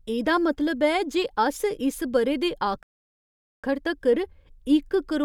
एह्दा मतलब ऐ जे अस इस ब'रे दे आखर तक्कर इक